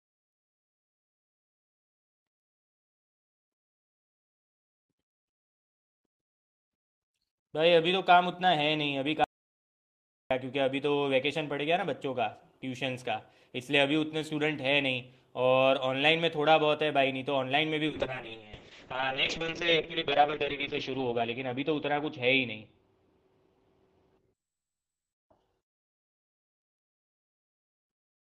भाई अभी तो काम उतना है नहीं अभी काम रहा क्योंकि अभी तो वैकेशन पड़ गया ना बच्चों का ट्यूशन्स का इसलिए अभी उतने स्टूडेंट है नहीं और ऑनलाइन में थोड़ा बहुत है भाई नहीं तो ऑनलाइन में भी उतना नहीं है नेक्स्ट मंथ से एक्चुअली बराबर तरीके से शुरू होगा लेकिन अभी तो उतना कुछ है ही नहीं